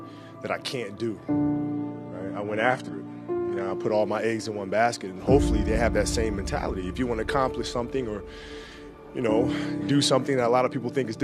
that I can't do. Right? I went after it. You know, I put all my eggs in one basket, and hopefully they have that same mentality. If you want to accomplish something or you know, do something that a lot of people think is